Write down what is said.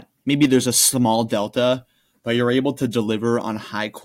Maybe there's a small delta, but you're able to deliver on high